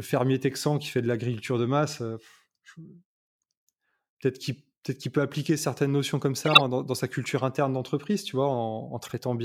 fermier texan qui fait de l'agriculture de masse, euh, peut-être qu'il peut, appliquer certaines notions comme ça dans, sa culture interne d'entreprise, tu vois, en, traitant